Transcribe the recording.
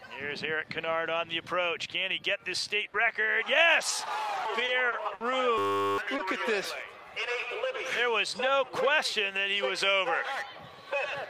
Here's Erik Kynard on the approach. Can he get this state record? Yes! Fair room. Look at this. There was no question that he was over.